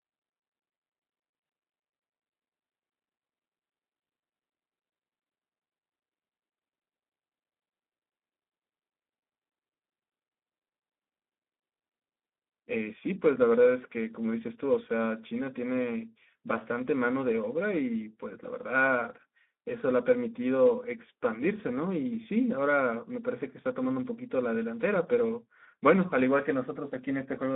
Eh, sí, pues la verdad es que, como dices tú, o sea, China tiene bastante mano de obra y pues la verdad, eso le ha permitido expandirse, ¿no? Y sí, ahora me parece que está tomando un poquito la delantera, pero bueno, al igual que nosotros aquí en este juego